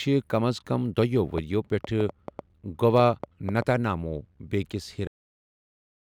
چھِ کم از کم دۄیو ؤرِیو پیٚٹھٕ گُوانتانامو بے کِس منٛز۔